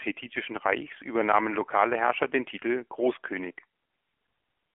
Hethitischen Reichs übernahmen lokale Herrscher den Titel "Großkönig".